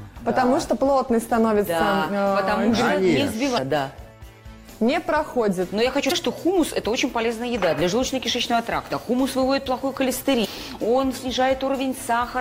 Потому что плотный становится. Да, э, потому что не взбивается, да. Не проходит. Но я хочу что хумус – это очень полезная еда для желудочно-кишечного тракта. Хумус выводит плохой холестерин. Он снижает уровень сахара